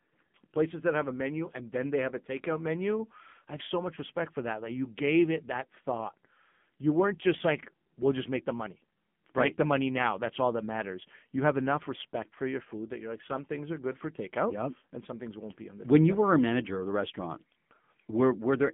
Places that have a menu and then they have a takeout menu, I have so much respect for that. That like you gave it that thought you weren't just like, we'll just make the money. Right. Make the money now. That's all that matters. You have enough respect for your food that you're like, some things are good for takeout, yep. and some things won't be on the. When you were a manager of the restaurant, were were there